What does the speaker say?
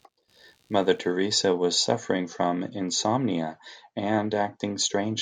Mother Teresa was suffering from insomnia and acting strangely.